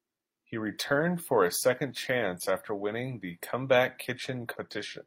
He returned for a second chance after winning the Comeback Kitchen competition.